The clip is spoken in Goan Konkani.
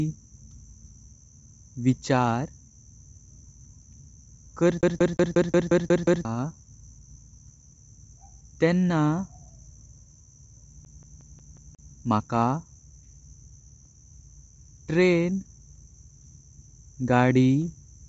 विचार करता तेंणा मका ट्रेन गाडी